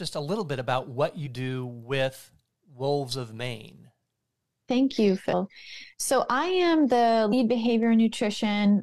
just a little bit about what you do with Wolves of Maine. Thank you, Phil. So I am the lead behavior and nutrition